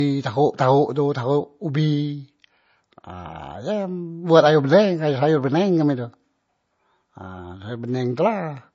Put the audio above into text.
ubi tahuk tahuk tu tahuk ubi nah dem buat ayo beneng sayo beneng kami tu, nah sayo bening tula